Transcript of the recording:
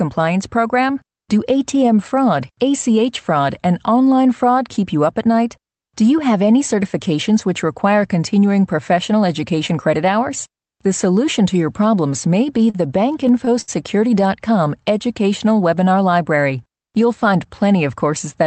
compliance program? Do ATM fraud, ACH fraud, and online fraud keep you up at night? Do you have any certifications which require continuing professional education credit hours? The solution to your problems may be the bankinfosecurity.com educational webinar library. You'll find plenty of courses that